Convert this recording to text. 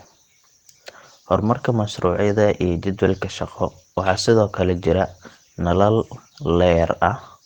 horumarka mashruucyada, iyo jadwalka shaqo. Waxaa sidoo kale jira nalal LED ah